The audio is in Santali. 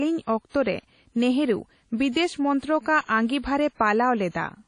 ᱚᱠᱛᱚᱨᱮ ᱱᱮᱹᱦᱨᱩ ᱵᱤᱫᱮᱹᱥ ᱢᱚᱱᱛᱨᱚᱠᱟᱜ ᱟᱸᱜᱤᱵᱷᱟᱨᱮ ᱯᱟᱞᱟᱣ ᱞᱮᱫᱟ ᱾